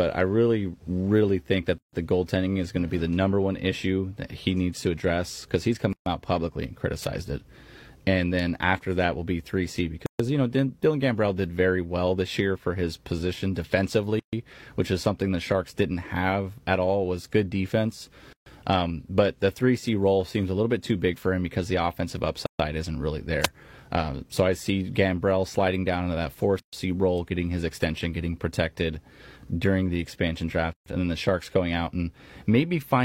but I really, really think that the goaltending is going to be the number one issue that he needs to address because he's come out publicly and criticized it. And then after that will be 3C because, you know, Dylan Gambrell did very well this year for his position defensively, which is something the Sharks didn't have at all was good defense. Um, but the 3C role seems a little bit too big for him because the offensive upside isn't really there. Um, so I see Gambrell sliding down into that 4C role, getting his extension, getting protected during the expansion draft, and then the Sharks going out and maybe finding